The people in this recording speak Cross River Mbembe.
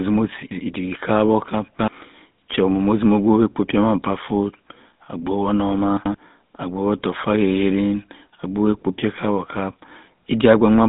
se motima obowa ekpo pamina ku uffoh agbowa unoma. agbowa ottok fa ageka erin agbok ekpo peph eku-okap. ndi agban-kpa